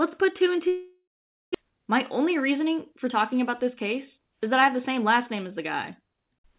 Let's put two and two My only reasoning for talking about this case is that I have the same last name as the guy.